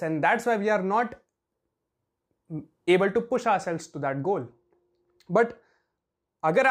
and that's why we are not able to push ourselves to that goal but अगर